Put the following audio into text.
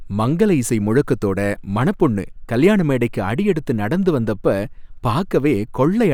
மங்கல இசை முழக்கத்தோட மணப்பொண்ணு கல்யாண மேடைக்கு அடி எடுத்து நடந்து வந்தப்ப பாக்கவே கொள்ளை